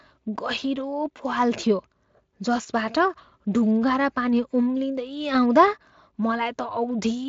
गहिरो प्वाल थियो जसबाट ढुङ्गा र पानी उम्लिँदै आउँदा मलाई त औधी